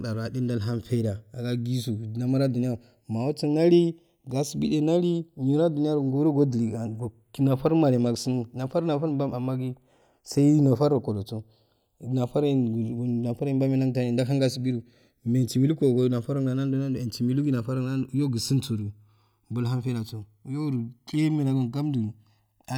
dgilahafaita akanjiso namer no juniya mawasu nali gasebeye nali yiroajuniy agoro gojili ko anko chinatarmalema sun nafar nafar ban ammaki sai nafa koso nafara jahan gasibiju mesi melukunki nafaranga nanjo nanjo insimelunanjo yogtsus ju bulhan faijaso yoju che meqamju